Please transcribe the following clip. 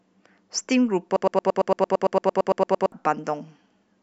stream grouper Bandung